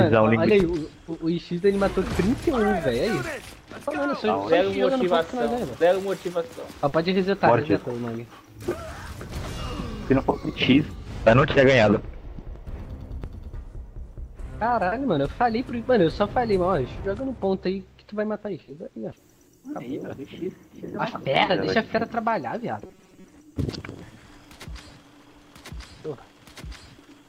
Mano, olha aí. O, o, o X, ele matou 31, velho. Aí. É tá falando, só, só zero motivação. Zero motivação. Ó, pode resetar, Morte. resetou, Mag. Se não fosse X, eu não tinha ganhado. Caralho, mano, eu falei pro. Mano, eu só falei, mas joga no ponto aí que tu vai matar isso. Né? Aí, ó. a fera, deixa a fera trabalhar, viado.